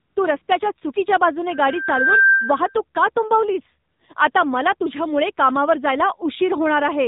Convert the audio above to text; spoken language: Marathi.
तू रस्त्याच्या चुकीच्या बाजूने गाडी चालवून वाहतूक का तुंबवलीस? आता मला तुझ्यामुळे कामावर जायला उशीर होणार आहे.